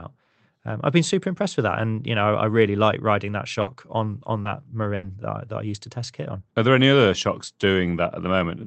out. Um, I've been super impressed with that, and you know I really like riding that shock on on that Marin that I, that I used to test kit on. Are there any other shocks doing that at the moment,